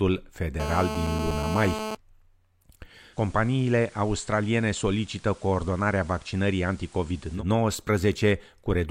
federal din luna mai. Companiile australiene solicită coordonarea vaccinării anticovid-19 cu